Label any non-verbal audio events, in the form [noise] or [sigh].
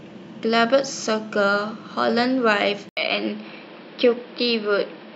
[unintelligible] Circus Holland Rive and [unintelligible] Road